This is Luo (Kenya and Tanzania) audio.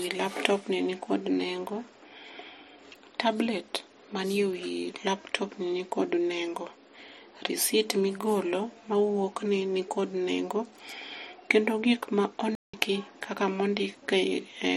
laptopni nikod nengo, tablet manie wi laptopni nikod nengo, risit migolo mawuok ni nikod nengo, kendo gik mondiki kaka mondik e